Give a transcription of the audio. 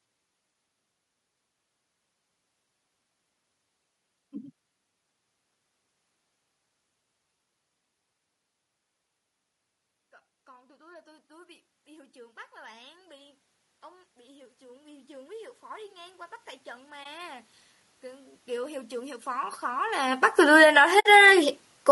C- còn tụi tôi là tôi tôi bị, bị hiệu trưởng bắt mà bạn bị ông bị hiệu trưởng bị hiệu trưởng với hiệu phó đi ngang qua bắt tại trận mà kiểu, kiểu hiệu trưởng hiệu phó khó là bắt tụi tôi lên nói hết á